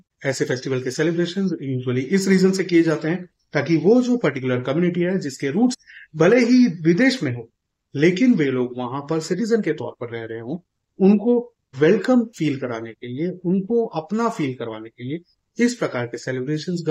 ऐसे फेस्टिवल के celebration usually इस रीजन से किए जाते हैं ताकि वो जो पर्टिकुलर कम्युनिटी है जिसके रूट्स भले ही विदेश में हो लेकिन वे लोग वहां पर सिटीजन के तौर पर रह रहे हों उनको वेलकम फील कराने के लिए उनको अपना फील करवाने के लिए इस प्रकार के सेलिब्रेशन